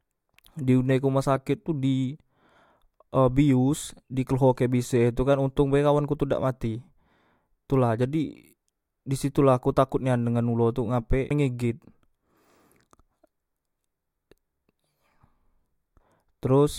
di unde ke uma saket tu di e bius di klehoke bise ontongbe kawanku tu dak mati tula jadi disitula ku takot nia dengan ulo tu ngape kerne ngeget teros